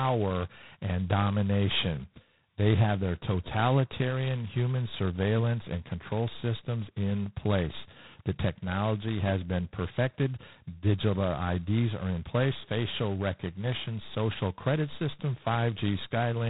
power and domination. They have their totalitarian human surveillance and control systems in place. The technology has been perfected. Digital IDs are in place, facial recognition, social credit system, 5G Skylinks,